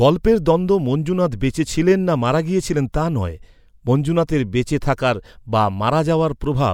গল্পের দ্বন্দ্ব মঞ্জুনাথ বেঁচে ছিলেন না মারা গিয়েছিলেন তা নয়, মঞ্জুনাথের বেঁচে থাকার বা মারা যাওয়ার প্রভাব